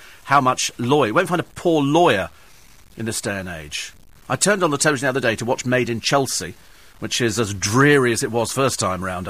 how much lawyer. You won't find a poor lawyer in this day and age. I turned on the television the other day to watch Made in Chelsea, which is as dreary as it was first time round,